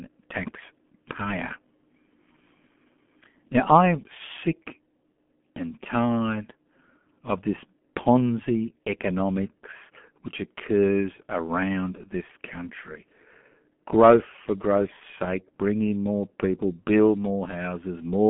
taxpayer. Now, I am sick and tired of this Ponzi economics which occurs around this country. Growth for growth's sake, bring in more people, build more houses, more